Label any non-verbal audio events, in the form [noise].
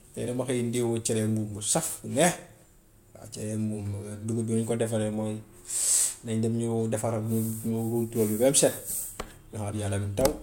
tey dama xëy ndewó cereeg mbuum bu saf, bu neex. Waaw cereeg mbuum dugub bi ni ñu ko defaree mooy [noise] dañ dem ñu defaral ñu [noise] ñu ruuj tool bi ba mu set [noise] ñu xaar yàlla bi taw,